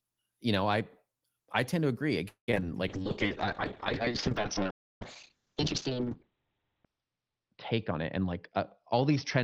you know, I I tend to agree. Again, like look at I I, I just think that's a interesting take on it, and like uh, all these trend